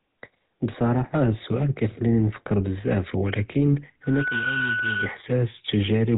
בצרחה האז שׂואל כיכְליני נפקר בזאף ולקין אני כנעמין בלי एहסאס תגארב